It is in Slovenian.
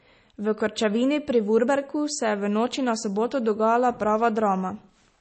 V Krčevini pri Vurbergu se je v noči na soboto dogajala prava drama.